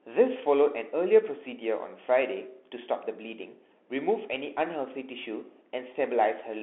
this followed an earlier procedure on Friday to stop the bleeding remove any unhealthy tissue and stabilise her